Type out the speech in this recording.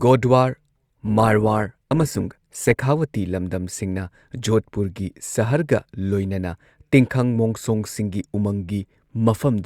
ꯒꯣꯗꯋꯥꯔ, ꯃꯥꯔꯋꯥꯔ, ꯑꯃꯁꯨꯡ ꯁꯦꯈꯥꯋꯥꯇꯤ ꯂꯝꯗꯝꯁꯤꯡꯅ ꯖꯣꯙꯄꯨꯔꯒꯤ ꯁꯍꯔꯒ ꯂꯣꯏꯅꯅ ꯇꯤꯡꯈꯪ ꯃꯣꯡꯁꯣꯡꯁꯤꯡꯒꯤ ꯎꯃꯪꯒꯤ ꯃꯐꯝꯗꯨꯗ